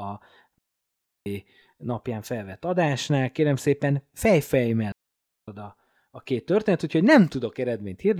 a Friday napján felvett adásnál, kérem szépen fejfej mellett halad a, a két történet, úgyhogy nem tudok eredményt